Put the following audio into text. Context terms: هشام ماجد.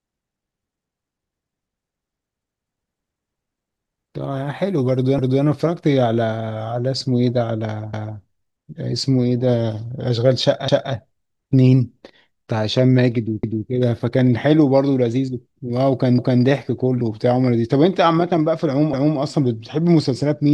ده حلو برضو انا اتفرجت على على اسمه ايه ده على اسمه ايه ده اشغال شقه اتنين بتاع هشام ماجد وكده فكان حلو برضه ولذيذ واو كان ضحك كله وبتاع عمر لذيذ طب انت عامة بقى في العموم اصلا بتحب مسلسلات